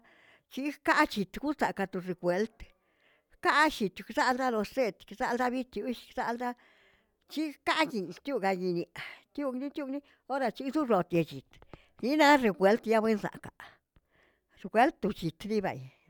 chirka chitgusaka torgwelt kaꞌa ashichugsaꞌrorset gsalga bichiusaꞌ algaꞌ c̱hirkaꞌayin yugalñiñeꞌ chugni chugniꞌi orasichurortegllit yirar repueltiya puesaꞌkaꞌ shiklawt to llit diibaꞌayi.